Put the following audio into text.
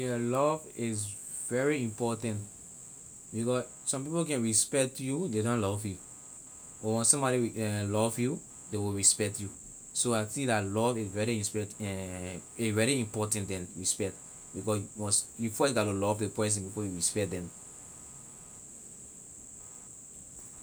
Love is very important because some people can respect you ley na love you but when somebody love you ley will respect you so I think that love is really inspec- a really important than respect because when you first gatto love ley person before you respect them.